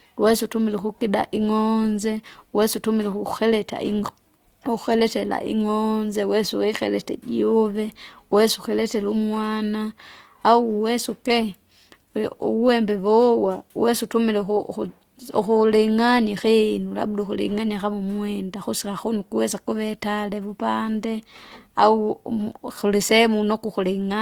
Kuwesa utumile ukukida ing'onze, kuwesa utumila ukukereta ukukeretera ing'onze wesa uvikirete juve, wesa ukeretere umwana, au uwesa uke ie- uwembe vouwa wesa utumile uhu- uluj- ukuling'anywa ahinu labda uhuling'anywa kama umwenda kuseka kuno ukuwesa kuvetare vupande, au umu- uhulisemu nuku kuling'anywa,